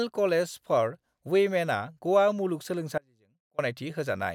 College for विमेनआ गवा मुलुसोलोंसालिजों गनायथि होजानाय।